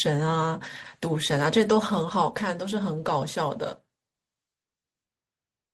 神啊、赌神啊，这都很好看，都是很搞笑的。